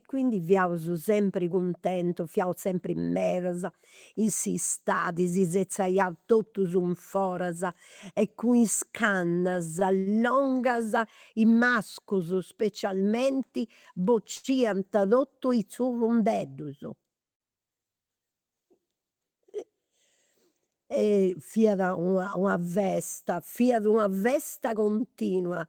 quindi fiaus sempri cuntentus, fiaus sempri medas. In s'istadi si sezaiaus totus in foras e cun is cannas longas, i specialmenti, bociant totus is zurrundeddus. Fiat una una festa, fiat una festa continua,